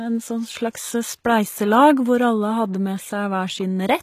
sånn slags spleiselag hvor alle hadde med seg hver sin